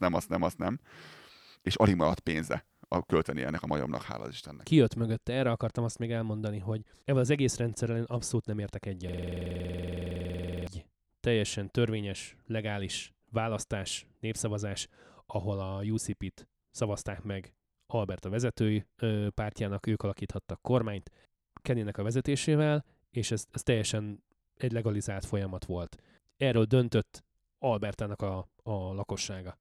nem, azt nem, azt nem. Azt nem és alig maradt pénze a költeni ennek a majomnak, hála Istennek. Ki jött mögötte? Erre akartam azt még elmondani, hogy ebben az egész rendszerrel én abszolút nem értek egyet. egy teljesen törvényes, legális választás, népszavazás, ahol a UCP-t szavazták meg Albert a vezetői ö, pártjának, ők alakíthattak kormányt Kennynek a vezetésével, és ez, ez teljesen egy legalizált folyamat volt. Erről döntött Albertának a, a lakossága